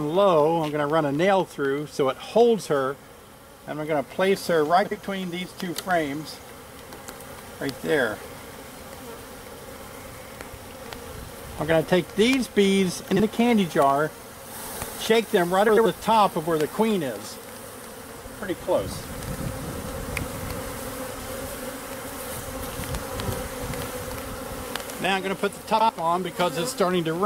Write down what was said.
low, I'm going to run a nail through so it holds her. And I'm going to place her right between these two frames right there. I'm going to take these bees in the candy jar, shake them right over the top of where the queen is pretty close. Now I'm going to put the top on because it's starting to